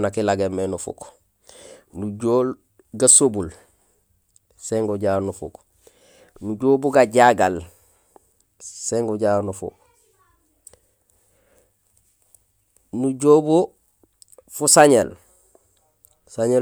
nak ilagéén mé nufuk, nujool gasobul sin gujahoor nufuk, nujool bu gajagal sin gujahoor nufuk, nujool bu fusañéél, fusañéél